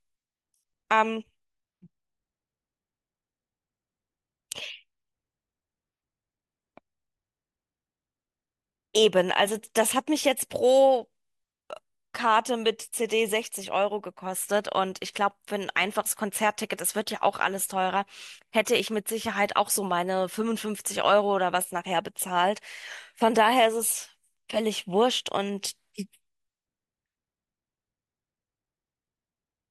Ähm, eben, also das hat mich jetzt pro. Karte mit CD 60 Euro gekostet und ich glaube, für ein einfaches Konzertticket, das wird ja auch alles teurer, hätte ich mit Sicherheit auch so meine 55 Euro oder was nachher bezahlt. Von daher ist es völlig wurscht und